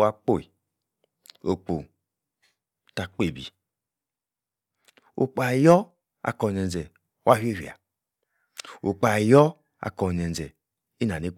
ah-kpoi, okpo tah-kpeibi, okpo-ah-yorm akor zen-zen wah feifia okpo ah-yor akor zen-zen ina-ni